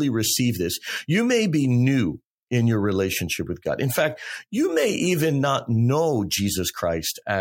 receive this. You may be new in your relationship with God. In fact, you may even not know Jesus Christ